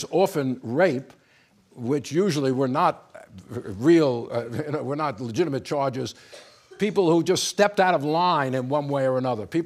often rape, which usually were not real, uh, were not legitimate charges. People who just stepped out of line in one way or another, people